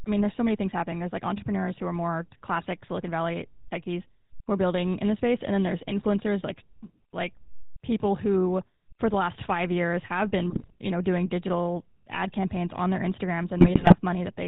I mean, there's so many things happening. There's like entrepreneurs who are more classic Silicon Valley techies who are building in the space, and then there's influencers like like people who for the last five years have been you know doing digital ad campaigns on their instagrams and made enough money that they